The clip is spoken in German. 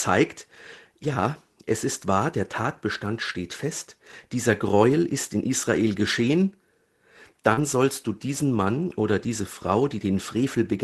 zeigt, ja, es ist wahr, der Tatbestand steht fest, dieser Gräuel ist in Israel geschehen, dann sollst du diesen Mann oder diese Frau, die den Frevel